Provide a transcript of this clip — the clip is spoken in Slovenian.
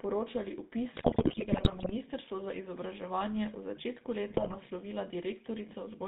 poročali o pismu, ki ga je na Ministrstvo za izobraževanje v začetku leta naslovila direktorica